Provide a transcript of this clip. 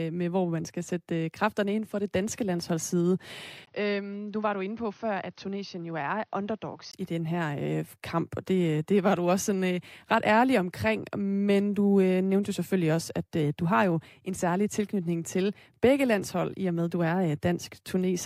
med, hvor man skal sætte øh, kræfterne ind for det danske landsholds side. Øh, nu var du inde på før, at Tunesien jo er underdogs i den her øh, kamp, og det, øh, det var du også sådan, øh, ret ærlig omkring, men du øh, nævnte jo selvfølgelig også, at øh, du har jo en særlig tilknytning til begge landshold, i og med at du er øh, dansk tuneser